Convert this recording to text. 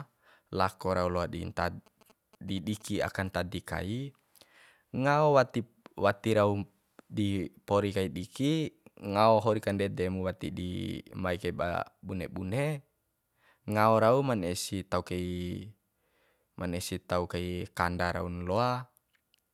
lako rau loa di nta di diki aka ntadi kai ngao wati wati rau di pori kai diki ngao hori kandede mu wati di mai kaiba bune bune ngao rau ma ne'e si tau kai ma ne'e si tau kai kanda raun loa